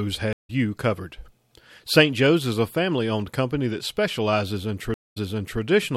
has you covered. St. Joe's is a family owned company that specializes in traditional